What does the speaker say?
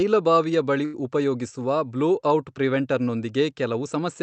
ತೈಲ ಬಾವಿಯ ಬಳಿ ಉಪಯೋಗಿಸುವ ಬ್ಲೊಔಟ್ ಪ್ರಿವೆಂಟರ್ ನೊಂದಿಗೆ ಕೆಲವು